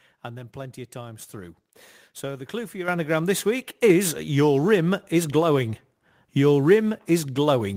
and then plenty of times through. So the clue for your anagram this week is your rim is glowing. Your rim is glowing.